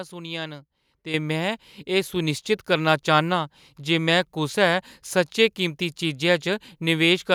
सुनियां न, ते में एह् सुनिश्चत करना चाह्‌न्नां जे में कुसै सच्चेें कीमती चीजै च निवेश